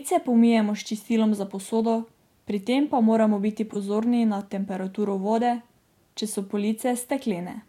pomijemo s čistilom za posodo, pri tem pa moramo biti pozorni na temperaturo vode, če so police steklene.